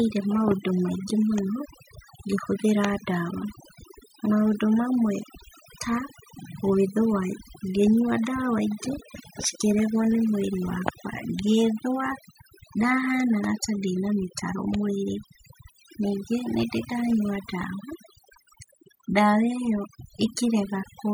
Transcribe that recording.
maũndũ maingĩ mũno, ngĩhũthĩra ndawa. Maũndũ mamwe ta, gwĩthua ngĩnyua ndawa ingĩ, cikĩregwo nĩ mwĩrĩ wakwa, ngĩthua, ndahanaga ta ndĩna mĩtaro mwĩrĩ, ningĩ nĩndĩ ndanyua ndawa, ndawa ĩyo ĩkĩrega